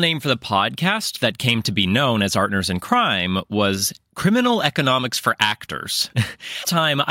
name for the podcast that came to be known as Artners in Crime was Criminal Economics for Actors. time,